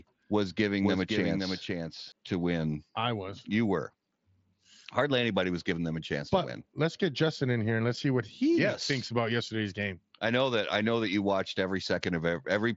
was giving them a chance to win. I was. You were. Hardly anybody was giving them a chance but to win. Let's get Justin in here and let's see what he yes. thinks about yesterday's game. I know that I know that you watched every second of every, every